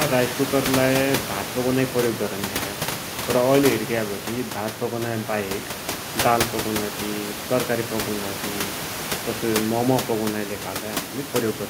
राइसकुकरलाई भात पकुनाकी प्रयोग गरुन्थ्या, तर ऐल हेरिग्या भात पकुना है बाहेक दाल पकुनाकी, तरकारी पकुनाकी, तसोइ मःम पकुनाकीलेखा लै प्रयोग